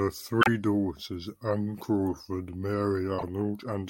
three daughters, Anne Crawford, Mary Arnold and